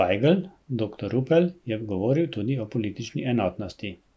Vajgl, doktor Rupel je govoril tudi o politični enotnosti.